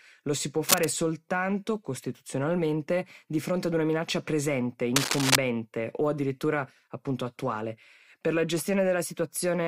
lo si può fare soltanto costituzionalmente di fronte ad una minaccia presente, incombente o addirittura appunto attuale. Per la gestione della situazione